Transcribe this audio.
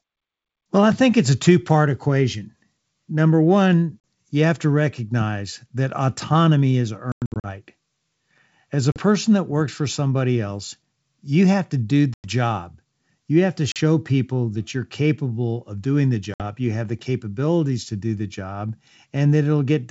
Well, I think it's a two part equation. Number one, you have to recognize that autonomy is earned right. As a person that works for somebody else, you have to do the job. You have to show people that you're capable of doing the job, you have the capabilities to do the job, and that it'll get